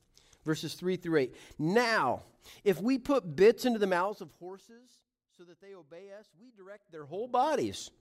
verses 3 through 8. Now, if we put bits into the mouths of horses so that they obey us, we direct their whole bodies.